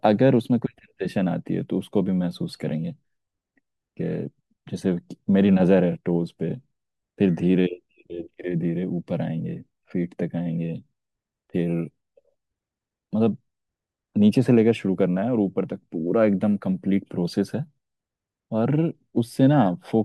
अगर उसमें कोई टेंशन आती है तो उसको भी महसूस करेंगे कि जैसे कि मेरी नज़र है टोस पे फिर धीरे धीरे धीरे धीरे ऊपर आएंगे फीट तक आएंगे फिर मतलब नीचे से लेकर शुरू करना है और ऊपर तक पूरा एकदम कंप्लीट प्रोसेस है और उससे ना